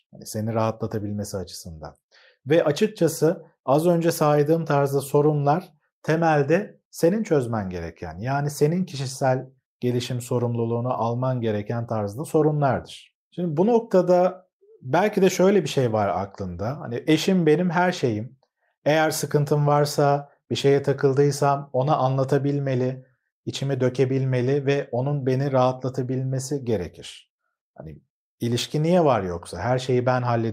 Yani seni rahatlatabilmesi açısından. Ve açıkçası az önce saydığım tarzda sorunlar temelde senin çözmen gereken yani senin kişisel gelişim sorumluluğunu alman gereken tarzda sorunlardır. Şimdi bu noktada belki de şöyle bir şey var aklında. Hani eşim benim her şeyim. Eğer sıkıntım varsa, bir şeye takıldıysam ona anlatabilmeli, içimi dökebilmeli ve onun beni rahatlatabilmesi gerekir. Hani ilişki niye var yoksa? Her şeyi ben